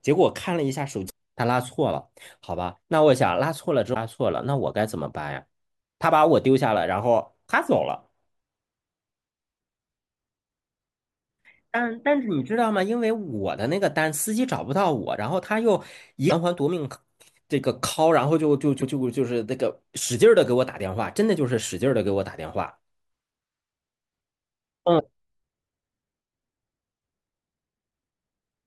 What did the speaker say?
结果我看了一下手他拉错了，好吧？那我想拉错了之拉错了，那我该怎么办呀？他把我丢下了，然后他走了。但但是你知道吗？因为我的那个单，司机找不到我，然后他又一连环夺命 c- 这个 call，然后就就就就就是那个使劲的给我打电话，真的就是使劲的给我打电话。嗯